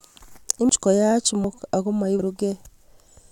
koyach mook ako maiparukei